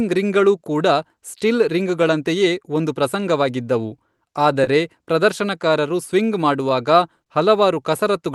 ರಿಂಗ್ಗಳೂ ಕೂಡ ಸ್ಟಿಲ್ ರಿಂಗ್ಗಳಂತೆಯೇ ಒಂದು ಪ್ರಸಂಗವಾಗಿದ್ದವು, ಆದರೆ ಪ್ರದರ್ಶನಕಾರರು ಸ್ವಿಂಗ್ ಮಾಡುವಾಗ ಹಲವಾರು ಕಸರತ್ತುಗಳನ್ನು